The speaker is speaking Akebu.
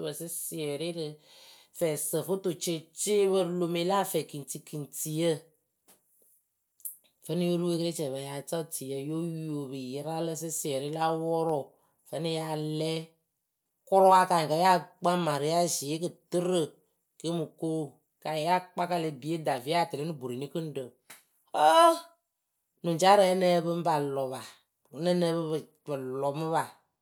sɩsɩɛrɩ rɨ fɛsǝfotoceceepǝ rɨ lome lafɛ kiŋtikiŋtiyǝ vǝnɨŋ yorurɨwe kele capa ya rɨ cɔcɩyǝ yoyo pɨyɩralǝ sɩsɩɛrɩ ya wʊrʊ. vǝnɨŋ yaamlɛ kʊra. kanyɩŋ kǝ ya kpa marɩasɩ ye kɨtɨrɨ kɨ yomɨko kanyɩŋ ya kpaka lě biye daviyɔŋɛ ya tɛlɩ arɨ boronigɨŋɖǝ oo nuŋcaarǝ nya nǝ́ǝ pɨ ŋ pa lɔ pa.